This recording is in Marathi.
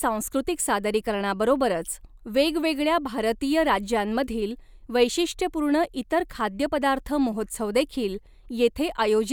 सांस्कृतिक सादरीकरणाबरोबरच वेगवेगळ्या भारतीय राज्यांमधील वैशिष्ट्यपूर्ण इतर खाद्यपदार्थ महोत्सवदेखील येथे आयोजित